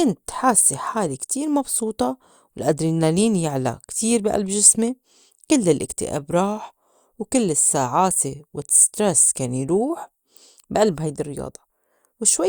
كنت حاسّة حالي كتير مبسوطة، الأدرينالين يعلى كتير بي ألب جسمي، كل الإكتئاب راح، وكل الساعات وال stress كان يروح بألب هيدي الرّياضة. وشوي